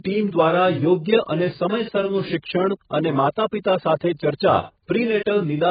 team દ્વારા યોગ્ય અને સમયસરનું શિક્ષણ અને માતાપિતા સાથે ચર્ચા પ્રિનેટલ